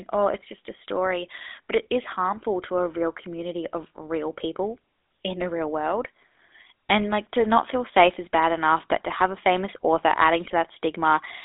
oh, it's just a story. But it is harmful to a real community of real people in the real world. And like to not feel safe is bad enough, but to have a famous author adding to that stigma